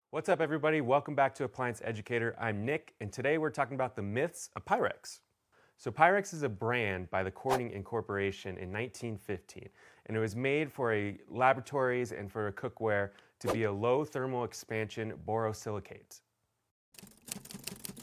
What's up, everybody? Welcome back to Appliance Educator. I'm Nick, and today we're talking about the myths of Pyrex. So Pyrex is a brand by the Corning Incorporation in 1915, and it was made for laboratories and for cookware to be a low thermal expansion borosilicate.